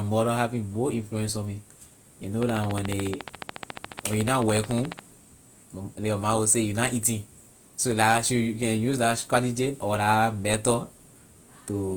mother having more influene on me you kow that when they when you na work home your ma will say you na eating so she can use la strategy or la method to